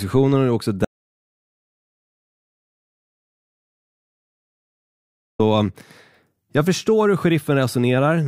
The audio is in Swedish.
och också därför Så um, jag förstår hur sheriffen resonerar.